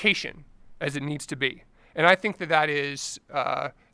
education as it needs to be. And I think that that is, uh,